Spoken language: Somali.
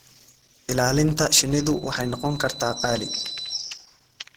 Ilaalinta shinnidu waxay noqon kartaa qaali.